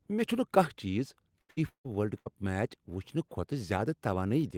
مےٚ چھُنہٕ كانہہ چیز فیفا ورلڈ کپ میچ وُچھنہٕ كھوتہٕ زیادٕ توانٲیی